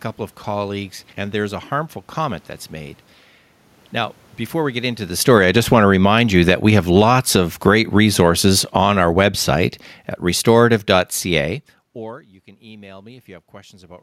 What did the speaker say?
couple of colleagues, and there's a harmful comment that's made. Now, before we get into the story, I just want to remind you that we have lots of great resources on our website at restorative.ca or you can email me if you have questions about